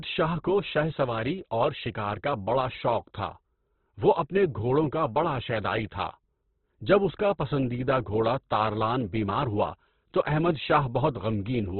شاہ کو شہ سواری اور شکار کا بڑا شوق تھا، وہ اپنے گھوڑوں کا بڑا شیداٸی تھا۔ جب اس کا پسندیدہ گھوڑا تارلان بیمار ہوا تو احمد شاہ بہت غمگین